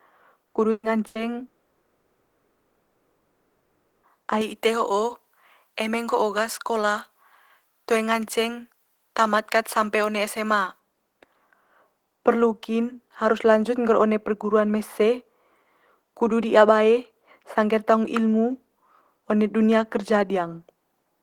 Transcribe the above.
kudut nganceng Ai ite ho'o eme nggo gah sekola toe nganceng tamat kat sampe one sma, perlu kin harus lanjut ngger one perguruan mese kudu dia bae sangge'r taung ilmu one dunia kerja diang.